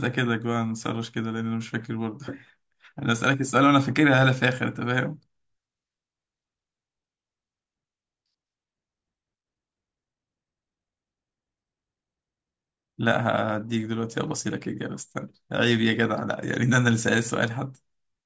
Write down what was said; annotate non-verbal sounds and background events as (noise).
اتاكدك بقى نسرش كده لان انا مش فاكر برضه (laughs) انا اسالك السؤال وانا فاكرها هالة فاخر انت فاهم لا هديك دلوقتي ابصي لك اجابه استنى عيب يا جدع لا يعني ده انا اللي سال السؤال حد